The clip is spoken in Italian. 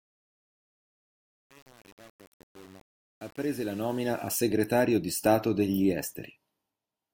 Appena arrivato a Stoccolma, apprese la nomina a segretario di Stato degli Esteri.